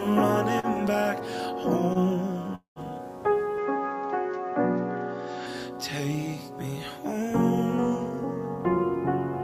running back home.